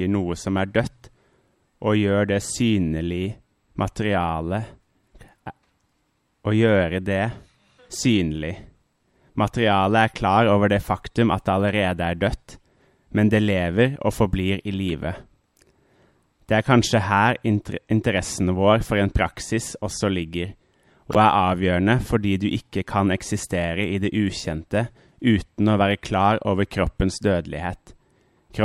noe som er dødt, og gjør det synlig materiale. å gjøre det synlig. Materialet er klar over det faktum at det allerede er dødt, men det lever og forblir i live. Det er kanskje her inter interessen vår for en praksis også ligger, og er avgjørende fordi du ikke kan eksistere i det ukjente uten å være klar over kroppens dødelighet.